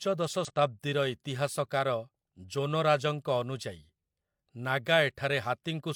ପଞ୍ଚଦଶ ଶତାବ୍ଦୀର ଇତିହାସକାର ଜୋନରାଜଙ୍କ ଅନୁଯାୟୀ, 'ନାଗା' ଏଠାରେ ହାତୀଙ୍କୁ